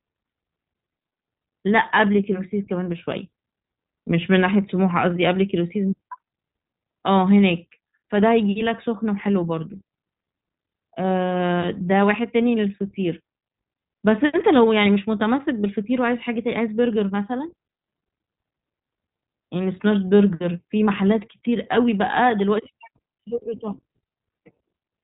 لا قبل كيروسيس كمان بشويه مش من ناحيه سموحه قصدي قبل كيروسيس اه هناك فده هيجي لك سخن وحلو برضو آه ده واحد تاني للفطير بس انت لو يعني مش متمسك بالفطير وعايز حاجه تاني عايز برجر مثلا يعني سماش برجر في محلات كتير قوي بقى دلوقتي برجر تحفة.